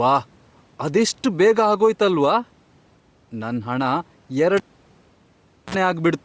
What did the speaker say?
ವಾಹ್! ಅದೆಷ್ಟ್ ಬೇಗ ಆಗೋಯ್ತಲ್ವಾ! ನನ್ ಹಣ ಎರಡ್ ಆಗ್ಬಿಡ್ತು!